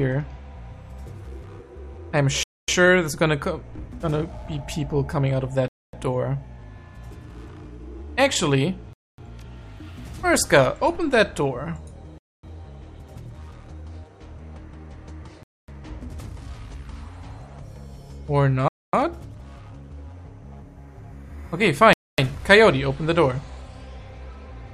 here. I'm sure there's gonna gonna be people coming out of that door. Actually, Merska, open that door. Or not? Okay, fine. Coyote, open the door.